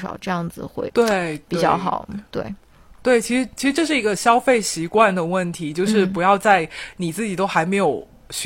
少，这样子会对比较好。对，对，其实其实这是一个消费习惯的问题，就是不要在你自己都还没有学